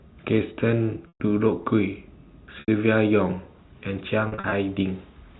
Gaston Dutronquoy Silvia Yong and Chiang Hai Ding